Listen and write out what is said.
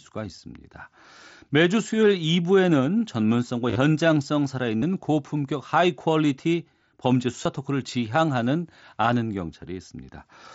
수가 있습니다. 매주 수요일 2부에는 전문성과 현장성 살아있는 고품격 하이 퀄리티 범죄 수사 토크를 지향하는 아는 경찰이 있습니다.